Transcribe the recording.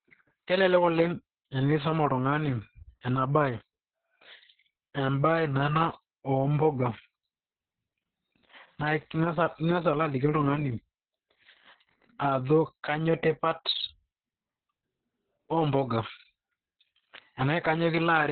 Kelelek oleng' enisom oltung'ani ena baye, naa embaye naa ena o mboga ning'as aliki oltung'ani ajo kanyo tipat o mboga anashe kanyo kilo